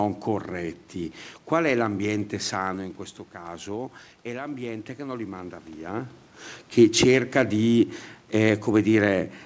non corretti. Qual è l'ambiente sano in questo caso? È l'ambiente che non li manda via, che cerca di, eh, come dire,